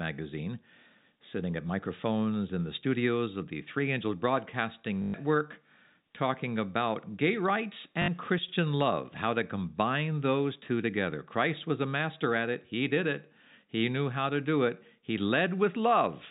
Magazine, sitting at microphones in the studios of the Three Angels Broadcasting Network, talking about gay rights and Christian love, how to combine those two together. Christ was a master at it, he did it, he knew how to do it, he led with love.